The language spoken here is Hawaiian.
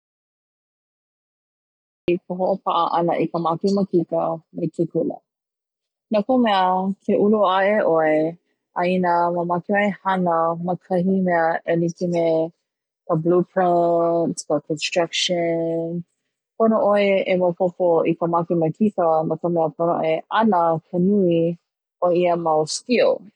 koʻu ka hoʻopaʻa ana i ka makemakika mai ke kula, no ka mea ke ulu aʻe ʻoe a i na mamake e hana ma kahi mea e like me ka Blue print, construction pono ʻoe e maopopo i ka makemakika no ka mea pono ʻoe e ana i ka nui ʻoia mau steel